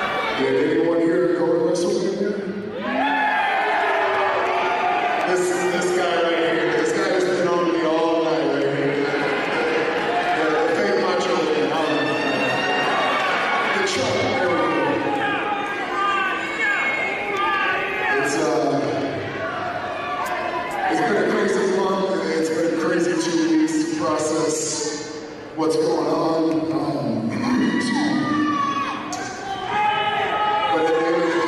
go to This, this guy right here, this guy has been on me all night right here. The, the Faith Macho Man, The Chuck, there we go. It's, uh, it's been a crazy month, it's been a crazy two weeks to process what's going on.